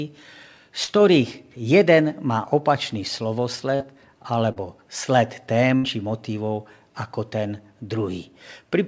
z ktorých jeden má opačný slovosled alebo sled tém či motivov ako ten druhý.